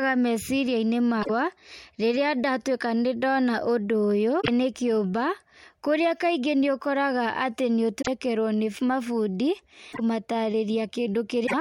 meciria-inĩ makwa, rĩrĩa ndatwĩka nĩ ndona ũndũ ũyũ, nĩ kĩũmba, kũrĩa kaingĩ ũkoraga nĩ gũtondekerwo nĩ mabundi , kũmatarĩria kĩndũ kĩrĩa